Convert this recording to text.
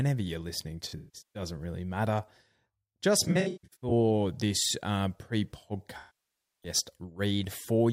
whenever you're listening to this, it doesn't really matter. Just me for this uh, pre podcast, guess, read for